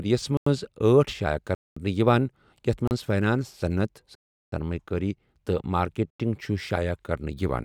ؤریس منز ٲٹھ شایع کَرنہ یِوان يتھ منز فٔنانس، صنعت، سرمایہ کاری، تہٕ مارکیٹنگ چھُ شایع کَرنہ یِوان.